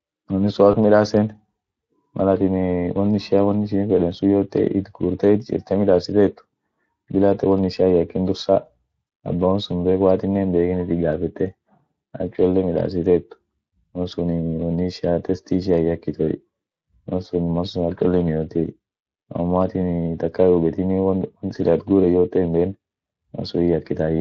Woni sun ak midasen, mal atinii won ishia won ishi feden sun yoote it guurte it chirte midasitet bila at won ishia hinyakin dursa aba won sun beek woatinen himbekini, gafette ak cholle midasitet won sunii woni ishia testi ishia hin yakituey, won sun mal sun ak cholle miotiey amo woatin takaa hihubetini won sila it guuren yote hinbeen, malsun hin yakitay